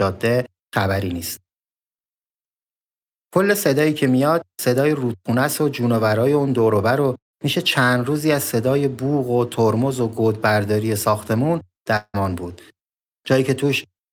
جاده خبری نیست. کل صدایی که میاد صدای رودخونس و جونورای اون دوروبر و میشه چند روزی از صدای بوغ و ترمز و گودبرداری ساختمون در امان بود. جایی که توش